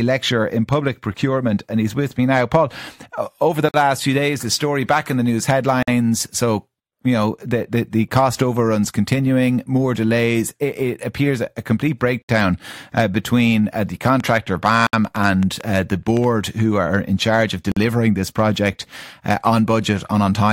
lecturer in public procurement, and he's with me now. Paul, uh, over the last few days, the story back in the news headlines. So you know the, the, the cost overruns continuing, more delays. It, it appears a, complete breakdown uh, between uh, the contractor BAM and uh, the board who are in charge of delivering this project uh, on budget and on time,